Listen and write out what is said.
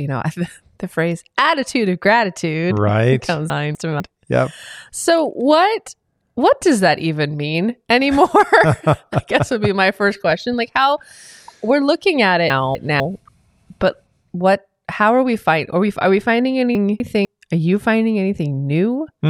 You know, the phrase "attitude of gratitude" right comes to mind. Yep. So what what does that even mean anymore? I guess would be my first question. Like how we're looking at it now, but what? How are we find? Are we are we finding anything are you finding anything new